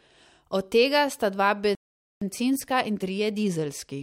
Od tega sta dva bencinska in trije dizelski.